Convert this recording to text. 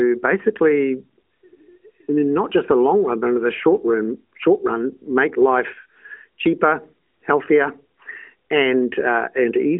basically, in not just the long run, but in the short run, short run, make life cheaper, healthier, and uh, and